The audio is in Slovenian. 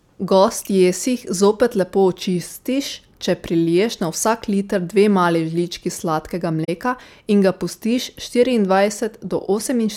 Gost jesih zopet lepo očistiš, če priliješ na vsak liter dve mali žlički sladkega mleka in ga pustiš štiriindvajset do